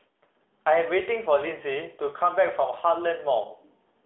I'm waiting for Lindsay to come back from Heartland Mall